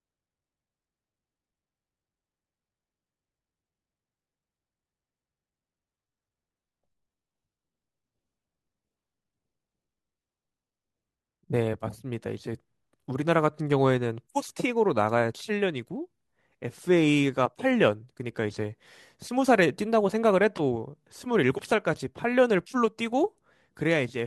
네, 맞습니다. 이제 우리나라 같은 경우에는 포스팅으로 나가야 7년이고 FA가 8년. 그러니까 이제 스무살에 뛴다고 생각을 해도 스물일곱 살까지 8년을 풀로 뛰고 그래야 이제